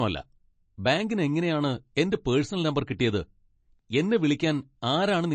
ഇഷ്ടമല്ല . ബാങ്കിന് എങ്ങനെയാണ് എന്റെ പേഴ്സണൽ നമ്പർ കിട്ടിയത്, എന്നെ വിളിക്കാൻ ആരാണ്